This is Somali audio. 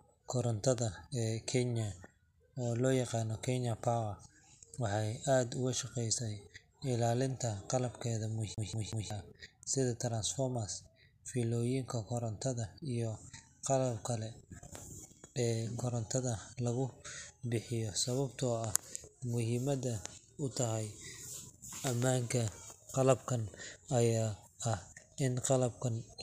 korontada ee Kenya oo loo yaqaan Kenya Power waxay aad uga shaqeysaa ilaalinta qalabkeeda muhiimka ah sida transformers, fiilooyinka korontada iyo qalabka kale ee korontada lagu bixiyo. Sababta ay muhiim u tahay ammaanka qalabkaan ayaa ah in qalabkan